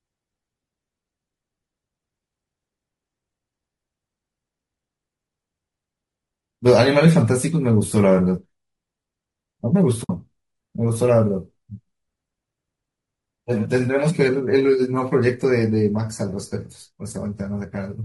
Los animales fantásticos me gustó, la verdad. No me gustó, me gustó la verdad. Ten- Tendremos que ver el, el nuevo proyecto de, de Max al respecto. Pues ahorita van a sacar algo